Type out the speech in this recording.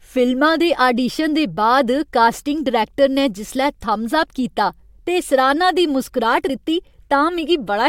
फिल्मा दे आडीशन दे बाद कास्टिंग डायरैक्टर ने जिसलै थम्स अप कीता ते सराह्ना दी मुस्कराह्ट दित्ती तां मिगी बड़ा